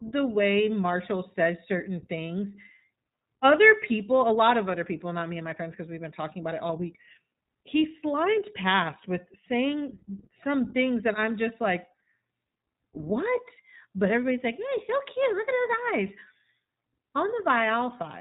the way Marshall says certain things. Other people, a lot of other people, not me and my friends, because we've been talking about it all week. He slimed past with saying some things that I'm just like what? But everybody's like, hey, so cute. Look at those eyes. On the Viall